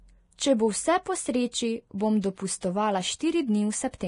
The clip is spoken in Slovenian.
Če bo vse po sreči, bom dopustovala štiri dni v